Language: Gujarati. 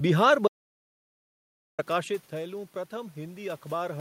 બિહારબંધુ પ્રકાશિત થયેલું પ્રથમ હિન્દી અખબાર હતું.